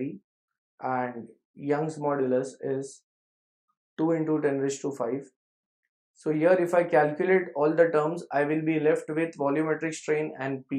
and Young's modulus is 2 into 10 raised to 5 so here if I calculate all the terms, I will be left with volumetric strain and